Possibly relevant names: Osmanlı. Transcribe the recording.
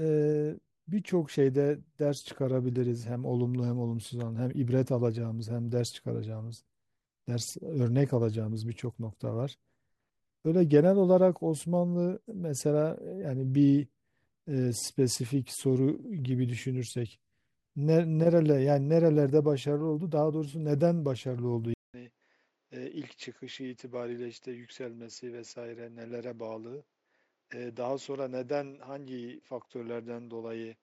e, birçok şeyde ders çıkarabiliriz hem olumlu hem olumsuz olan hem ibret alacağımız hem ders çıkaracağımız ders örnek alacağımız birçok nokta var. Böyle genel olarak Osmanlı mesela yani bir e, spesifik soru gibi düşünürsek ne, nerele yani nerelerde başarılı oldu? Daha doğrusu neden başarılı oldu? Yani e, ilk çıkışı itibariyle işte yükselmesi vesaire nelere bağlı? E, daha sonra neden hangi faktörlerden dolayı